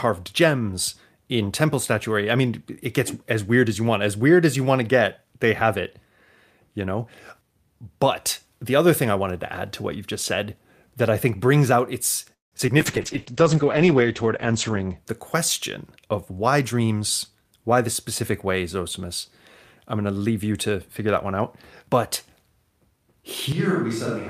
carved gems in temple statuary. I mean, it gets as weird as you want, as weird as you want to get. They have it, you know. But the other thing I wanted to add to what you've just said that I think brings out its significance. It doesn't go anywhere toward answering the question of why dreams, why the specific way, Zosimus. I'm going to leave you to figure that one out. But here we suddenly have another